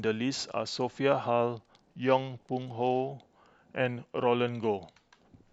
the list are Sophia Hull Yong Pung How and Roland Goh